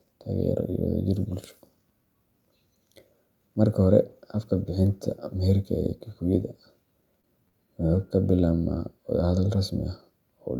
taageero, iyo wadajir bulsho. Marka hore, habka bixinta maherka ee Kikuyu-da wuxuu ka bilaabmaa wada hadal rasmi ah oo u